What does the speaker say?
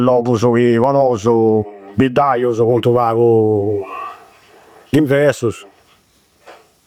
logusu chi po nosu biddaiusu funti u pagu diversusu.